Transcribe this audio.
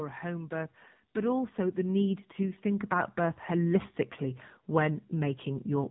a home birth, but also the need to think about birth holistically when making your